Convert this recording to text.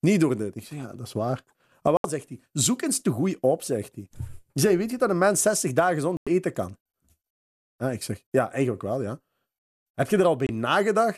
Niet door dit. Ik zeg, ja, dat is waar. maar ah, wel, zegt hij. Zoek eens te goed op, zegt hij. Ik zeg, weet je dat een mens 60 dagen zonder eten kan? ik zeg, ja, eigenlijk wel, ja. Heb je er al bij nagedacht